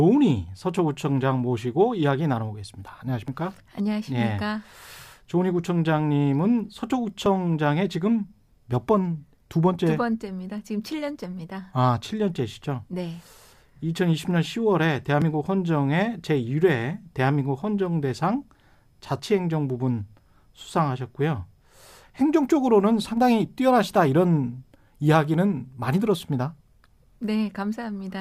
조은희 서초구청장 모시고 이야기 나눠보겠습니다. 안녕하십니까? 안녕하십니까? 예. 조은희 구청장님은 서초구청장에 지금 몇 번, 두 번째? 두 번째입니다. 지금 7년째입니다. 아, 7년째시죠? 네. 2020년 10월에 대한민국 헌정의 제1회 대한민국 헌정대상 자치행정 부분 수상하셨고요. 행정 쪽으로는 상당히 뛰어나시다 이런 이야기는 많이 들었습니다. 네, 감사합니다.